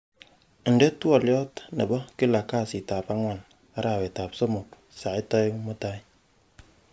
inde twolyot nepo kila kasit ab angwan arawet ab somok sait oeng'mutai